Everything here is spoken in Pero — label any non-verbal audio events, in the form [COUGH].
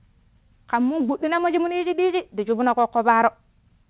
[NOISE] ƙan mungbudinanb mo̱ shi minu yiiji ndi shubno̱ ƙoƙƙo paaro̱. [NOISE]